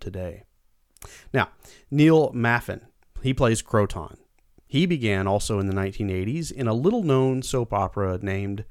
today. Now, Neil Maffin, he plays Kroton. He began also in the 1980s in a little known soap opera named